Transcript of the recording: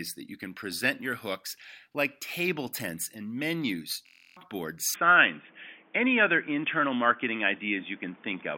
that you can present your hooks, like table tents and menus, chalkboards, signs, any other internal marketing ideas you can think of,